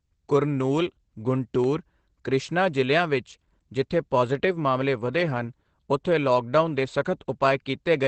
ਕੁਰਨੂਲ, ਗੁੰਟੂਰ, ਕ੍ਰਿਸ਼ਨਾ ਜ਼ਿਲ੍ਹਿਆਂ ਵਿੱਚ ਜਿੱਥੇ ਪਾਜ਼ੇਟਿਵ ਮਾਮਲੇ ਵਧੇ ਹਨ, ਉੱਥੇ ਲੌਕਡਾਊਨ ਦੇ ਸਖ਼ਤ ਉਪਾਅ ਕੀਤੇ ਗਏ